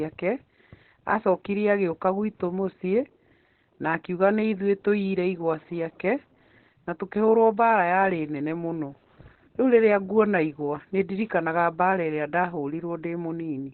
ciake, acokire agĩũka gwitũ mũciĩ na akiuga nĩ ithuĩ tũiyire igwa ciake na tũkĩhũrwo mbara yarĩ nene mũno. Rĩu rĩrĩa nguona igwa nĩ ndirikanaga mbara ĩrĩa ndahũrirwo ndĩ mũnini.